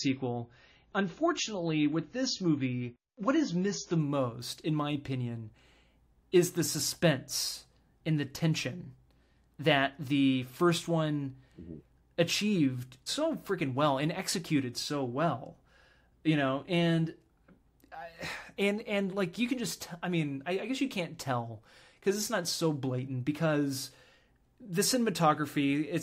sequel. Unfortunately, with this movie, what is missed the most, in my opinion, is the suspense and the tension that the first one achieved so freaking well and executed so well. You know, and and and like you can just t- I mean I, I guess you can't tell because it's not so blatant because the cinematography